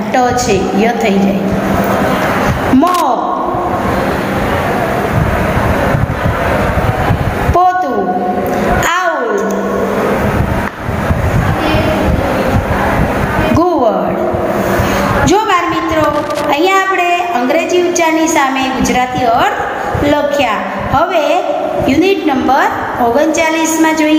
ટ છે ય થઈ જાય મોર પોતું આઉલ ગુવડ જો બાર મિત્રો અહીંયા આપણે અંગ્રેજી ઉચ્ચારની સામે ગુજરાતી અર્થ લખ્યા હવે યુનિટ નંબર ઓગણચાલીસમાં જોઈએ